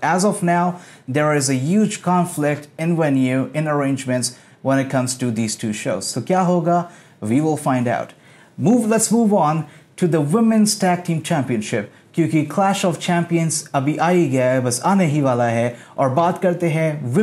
as of now there is a conflict in venue in arrangements when it comes to these two show तो क्या होगा we will find out move let's move on to the women's tag team championship क्योंकि clash of champions अभी आ ही गया है बस आने ही वाला है और बात करते हैं